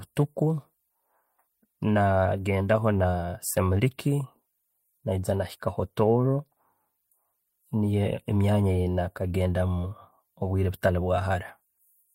butuku, nagendaho na'semiliki, naija nahikaho tooro. Niiyo emyanya nakagendamu obwiire obutali bwahaara.